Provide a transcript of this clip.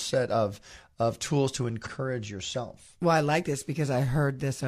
set of of tools to encourage encourage yourself? Well, I like this because I heard this